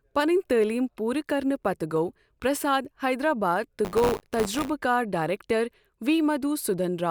پنٕنۍ تعلیم پوٗرٕ کرنہٕ پتہٕ گوٚو پرساد حیدرآباد تہٕ گوٚو تجربہ کار ڈایرٛیٚکٹر وی مدھوسودھن راو